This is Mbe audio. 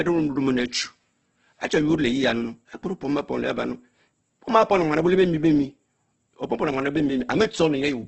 arumo mmo achu allme yuor any leyeh yamu akpere pomu bepom abans, omaa pomle muan owen lee bemie benne, opom pom lemuan owch lebeie bemie an mie tohonianyin exee weh